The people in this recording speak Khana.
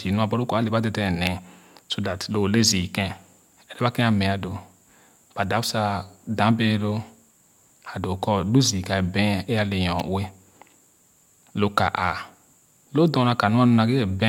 zia nu a bor loo kɔ ale ba deden nee so that loo le zü ken ɛrɛ ba ken a maah doo ba dap sa ua bee loo a doo kɔ lu zü ka e bɛɛn e ale nyoue lo ka àà lo dorna ka e alu ma ghe a